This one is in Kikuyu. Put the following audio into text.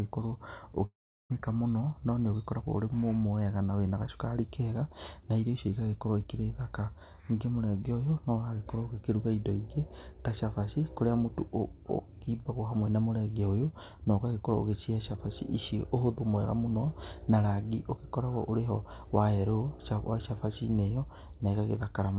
gũgĩkorwo ũgĩgĩkimĩka mũno no nĩ ũgĩkoragwo ũrĩ mũmũ wega na wĩna gacukari kega na irio icio igagĩkorwo ĩkĩrĩ thaka, ningĩ mũrenge ũyũ no ũrakorwo ũkĩruga indo ingĩ ta cabaci kũrĩa mũtu ũkĩmbagwo hamwe na mũrenge ũyũ na ũgagĩkorwo ũgĩcĩhe cabaci icio ũhũthũ mwega mũno na rangi ũgĩkoragwo ũrĩ wa yerũ wa cabaci-inĩ ĩyo na ĩgagĩthakara